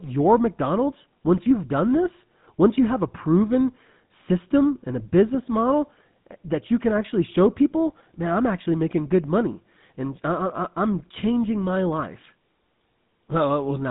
your McDonald's, once you've done this, once you have a proven system and a business model that you can actually show people, man, I'm actually making good money and I, am changing my life. Well, well,